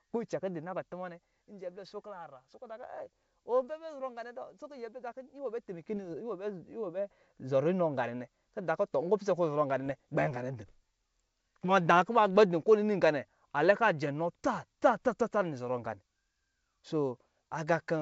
cɛn kɔ ndu nakutun a nɛ njɛblɛ jokɔ la sokɔ nyɛblɛ atakɔ iwɔ bɛ temeki inɔ iwɔ bɛ zɔrɔ inɔ nganɛnɛ kɔ inta ki tɔ ɔpisɛ kɔ inta ki tɔ ɔpisɛ kɔ nzɔrɔ nganɛnɛ gbɛ nganɛ din kuma da kuba gbɛ di kɔ nini nga nɛ alɛ ka sɛn ni tsatsa tsa so aga kɔ